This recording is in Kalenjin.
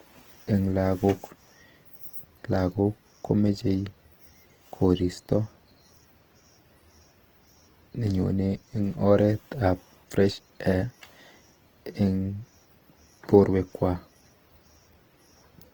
eng lagook lagook komeche missing koristoo